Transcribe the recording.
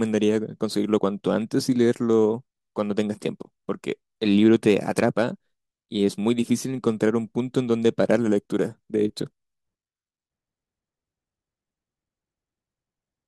recomendaría conseguirlo cuanto antes y leerlo cuando tengas tiempo, porque el libro te atrapa y es muy difícil encontrar un punto en donde parar la lectura, de hecho.